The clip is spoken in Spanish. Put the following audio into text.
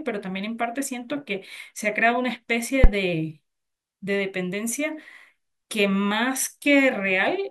pero también en parte siento que se ha creado una especie de de dependencia que más que real